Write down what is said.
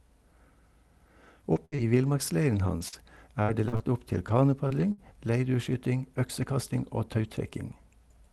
Oppe i villmarksleiren hans er det lagt opp til kanopadling, leirdueskyting, øksekasting og tautrekking.